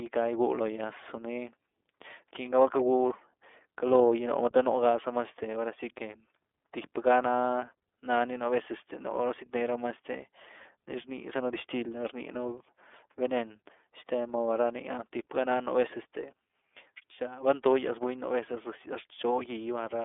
gy cáa loogy, ¡azu!, ny rckingaa va cagwyw caloo gy nuuma te nugaa ma este ahora si que tip ga na nani nú vez este nú sitnee rama este ni rny zanu dixtil rninu venen xten’ma ranii ah tip ga nany nú vez este, bal toogýaz buny nú vez ah zëzyaz rchoo gýh va rá